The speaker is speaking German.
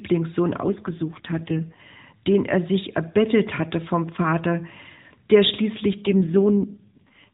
Lieblingssohn ausgesucht hatte, den er sich erbettelt hatte vom Vater, der schließlich dem Sohn